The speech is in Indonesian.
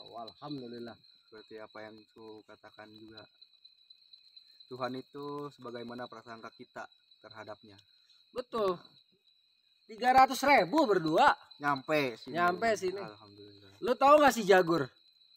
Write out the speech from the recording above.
alhamdulillah seperti apa yang ku katakan juga Tuhan itu sebagaimana prasangka kita terhadapnya betul nah. tiga ratus ribu berdua nyampe sini nyampe sini alhamdulillah lu tau gak sih jagur